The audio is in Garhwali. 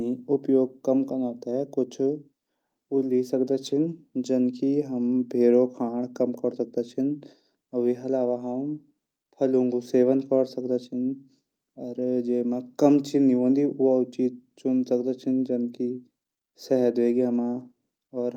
उपयोग कम कनो थै। उ ले सकदा छन जनकी भैरो खाण कम कौर सकदा छन। वेक अलावा हम फलो सेवन कौर सकदा छन। जैमा कम चीनी हूंदी। चुन सकदा छन। जन की शहद वेगे और